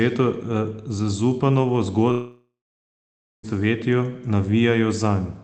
svetu z Zupanovo zgodbo poistovetijo, navijajo zanj.